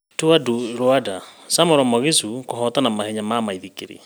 Tour du Rwanda: Samuel Mugisha kũhotana mahenya ma maithikiri